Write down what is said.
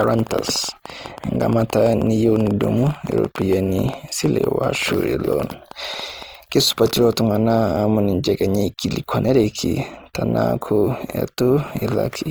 irgarantas, engamata niyieu nidumu iropiyiani esile aashu eloon, kesupati lelo Tung'anak amu ninche Kenya eikilikuanareki teneaku eitu ilak